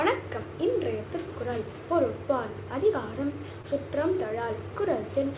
வணக்கம் இன்றைய திருக்குறள் பொறுப்பால் அதிகாரம் சுற்றம் தழால் குரல் எண்